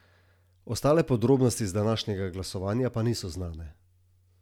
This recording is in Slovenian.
Ostale podrobnosti z današnjega glasovanja pa niso znane.